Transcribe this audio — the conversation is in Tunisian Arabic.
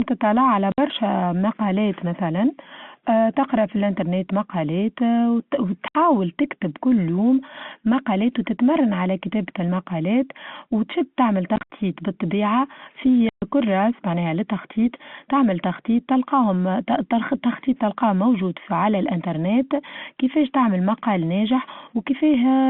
تتطلع على برشا مقالات مثلا تقرا في الانترنت مقالات آآ وتحاول تكتب كل يوم مقالات وتتمرن على كتابة المقالات وتشد تعمل تخطيط بالطبيعة في كراس معناها للتخطيط تعمل تخطيط تلقاهم تر تخطيط تلقاه موجود ف على الانترنت كيفاش تعمل مقال ناجح وكيفاه